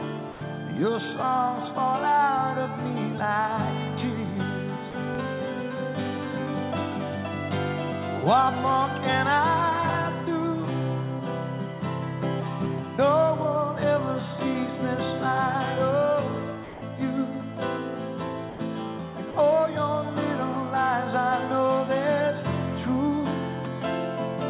Your songs fall out of me like tears. What more can I do? No one ever sees this side